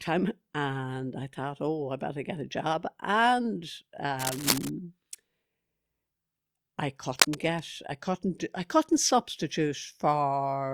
time, and I thought, oh, I better get a job. And um, I couldn't get, I couldn't, I couldn't substitute for